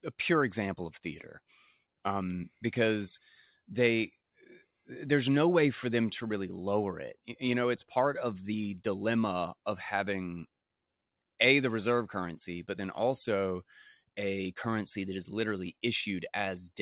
a pure example of theater, um, because they there's no way for them to really lower it. You know, it's part of the dilemma of having a the reserve currency, but then also a currency that is literally issued as